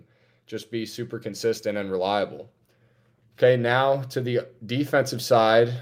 just be super consistent and reliable. Okay, now to the defensive side,